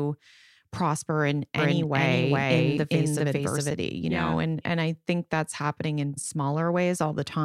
prosper in any way in the face of adversity, you yeah. know? And and I think that's happening in smaller ways all the